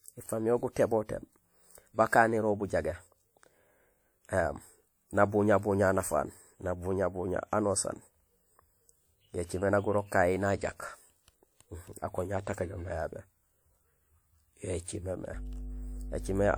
Ēfamiyol gutébotéén, bakanérool bujagé, nabuñabuña anafaan, nabuñabuña anusaan yo écimé nak gurok kahi najaak, akoña atakajoom nayabé, yo écimémé, écimé